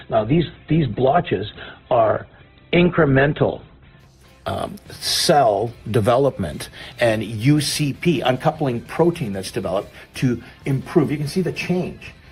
Now these, these blotches are incremental um, cell development and UCP, uncoupling protein that's developed to improve. You can see the change